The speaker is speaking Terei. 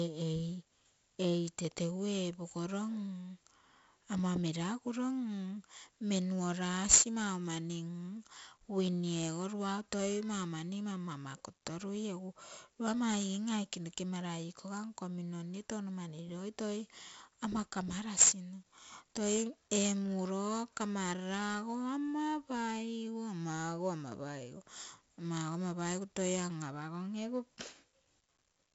ee ei ite tegu epogoro ama mera guro. menuo rasi mau mani uinie ogo luau toi mau mani mammamakotorui egu lopa maigin aike noke mara ikoga nkomino mne touno mani riroi toi ama kamarasino toi ee muro kamararaogo ama paigu, ama ogo paigu, ama ogo ama paigu toi an-apagom ege.